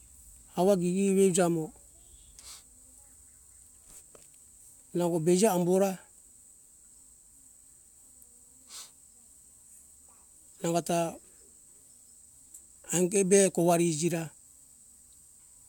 hauva gigi veujamo nango beije hambu ora nangota ange be kovari ijira,